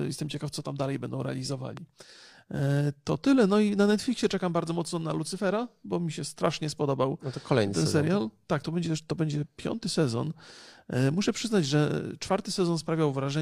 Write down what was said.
jestem ciekaw, co tam dalej będą realizowali. E, to tyle. No i na Netflixie czekam bardzo mocno na Lucyfera, bo mi się strasznie spodobał no to kolejny ten sezon. serial. Tak, to będzie, to będzie piąty sezon. E, muszę przyznać, że czwarty sezon sprawiał wrażenie